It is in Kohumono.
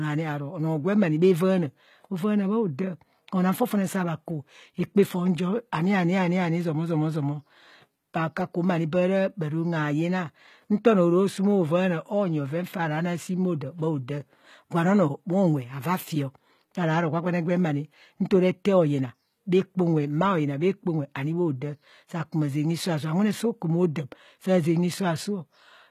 ani ara gwem kara bhavaana, evan a bhada. So nang tetone saa bha ku hekpe fon jo, ani ani ani zome, zomo zomo baa kakum baa ra rom kayina nto noo oro suum ovaana onyi bhoven fa ra nang bhoda, gwan onro bhu nwe haava fi, nta ra ro gwa gwane gwen ani nto ra ete hoyina bha ani bhoda saa kama zang hiso asuu, awune so kan odam, saa zang hiso asuu o.